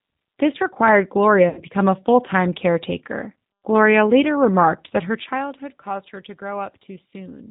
This required Gloria become a full time caretaker. Gloria later remarked that her childhood caused her to grow up too soon